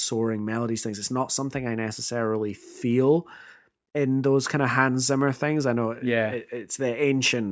soaring melodies things. It's not something I necessarily feel in those kind of Hans Zimmer things. I know yeah. It, it's the ancient